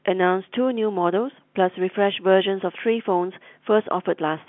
announced two new models plus refresh versions of three phones first offer last